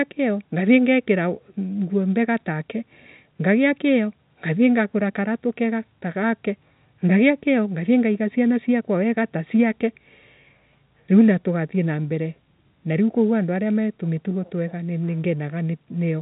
kioo ngathie ngekiira nguo mbegatake ngagia kioo. ngathie ngagura karatu keega tugake ngagia kioo. ngatie ngaiga ciana ciake wega ta ciake riu na tukathie na mbere. Na riu koguo andu ariame tumitugo twega ni ngenaga niio